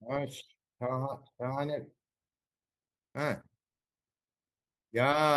Ay, şaha- şahane. Ha. Ya